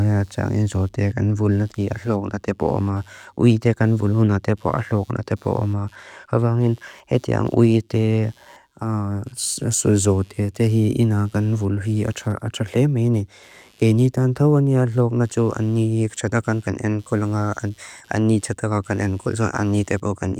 hea txani. Zote kan vulna ti alok na tepo oma. Uite kan vuluna tepo alok na tepo oma. Havangin hei tiang uite zote tehi ina kan vul hi atxalem ini. Keni tan tawani alok na txu ani txataka kan enkul. Ani txataka kan enkul. Ani tepo kan